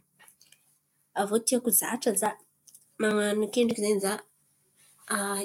aviô tiàko zatra za man̈ano akendriky zen̈y za